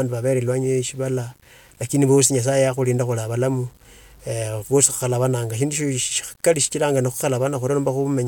bali iwanyi iwi sebala lakini bosi nyasaye yakhulinda khuli abalamu. Eeeh bosi khapalananga eee iduush shikhari shichiranga nekhukharabananya